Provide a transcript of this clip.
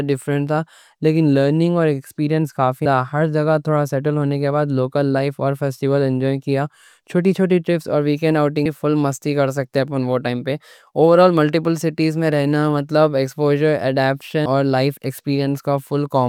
ڈیفرنٹ تھا۔ لیکن لیکن لرننگ اور ایکسپیرینس کافی ملا۔ ہر جگہ تھوڑا سیٹل ہونے کے بعد لوکل لائف اور فیسٹیول انجوائے کیا۔ چھوٹی چھوٹی ٹرپس اور ویکینڈ آؤٹنگ فل مستی کر سکتے اپنے وہ ٹائم پہ۔ اوورآل ملٹی پل سٹیز میں رہنا مطلب ایکسپوژر، اڈاپشن اور لائف ایکسپیرینس کا فل